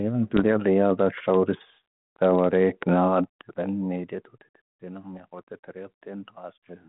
ʻʻⴰⵢⴰⵎ ⵏpⵍⵊⴰⴱⵍⵉⵢⴰⴷⴰ ʻʻⴰⵓⵔⵙ ʻⴰⵡⴰⵔⴻⵉ ʻⴽⵏⴰⴰⴷ ʻvⴻⵏ ⵎⴻⵢⴷⴻ ⵜʻⵓ ⵜⴻ ⵜⴻ. ʻⵣⴻ ⵏⴰⵎ ⵎⴻⵀoⵜⴻ ⵜⴻⵔⴻ ⵜʻⴻⵏ ʻⴰⵙpⴻⵀ